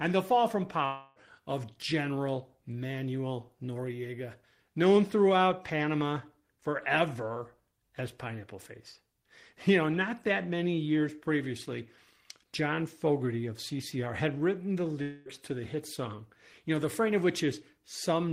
and the fall from power of General Manuel Noriega, known throughout Panama forever as Pineapple Face. You know, not that many years previously, John Fogerty of CCR had written the lyrics to the hit song, you know, the refrain of which is Someday